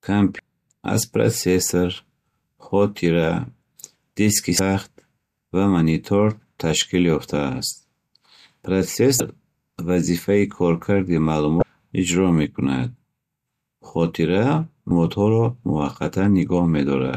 Компютер аз пратсессор, хотира, диски сахт ва манитор ташкил ёфтааст. Протсессор вазифаи коркарди маълумотро иҷро мекунад. Хотира маълумотҳоро муваққатан нигоҳ медорад.